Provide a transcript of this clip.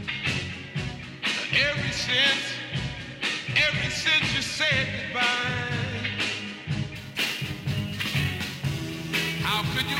Every since, every since you said goodbye, how could you